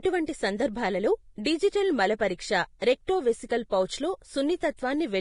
అటువంటి సందర్భాలలో, డిజిటల్ మల పరీక్ష రెక్టోవెసికల్ పౌచ్లో సున్నితత్వాన్ని